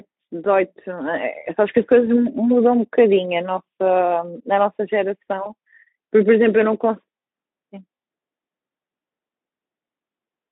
18, eh, sabes que as coisas mu- mudam um bocadinho a nossa, na nossa geração. Por, por exemplo, eu não consigo,